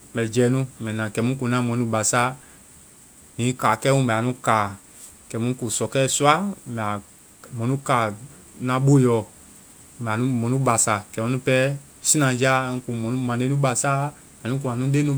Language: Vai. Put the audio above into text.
Mɛ jɛ nu. Mɛ na kɛmu ŋ kuŋ na mɔɛ nu basaa. Hiŋi kaakɛ mu, mɛ a nu kaa. Kɛmu ŋ kuŋ sɔkɛ sɔ mɛ mɔnu kaa na boeɔ. Mɛ anu-mɔnu basaa kɛmu ŋ pɛ sinajáa, anu kuŋ mɔnu mande nu basaa, anu kuŋ anu leŋnu